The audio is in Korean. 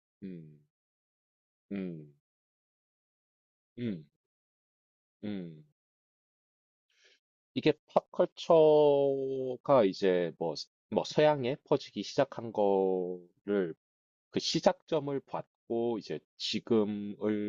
음, 음, 음, 음. 이게 팝컬처가 이제 뭐, 스- 뭐 서양에 퍼지기 시작한 거를 그 시작점을 봤고 이제 지금을